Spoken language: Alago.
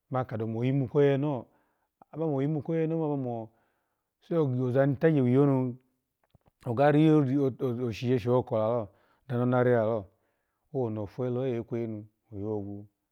ba ka da wo mu yimu koyeneho, yimu koyeneho, ba moza ni ta gye wiyonu, ogaroshigu shokolalo, danu ana re lalo owoni ofela oye ikweyi ne oyogwu,